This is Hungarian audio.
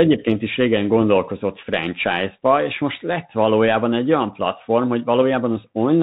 egyébként is régen gondolkozott franchise-ba, és most lett valójában egy olyan platform, hogy valójában az online